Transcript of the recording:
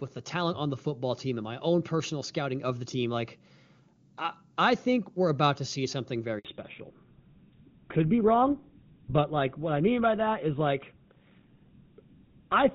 with the talent on the football team and my own personal scouting of the team like I, I think we're about to see something very special could be wrong, but like what I mean by that is like I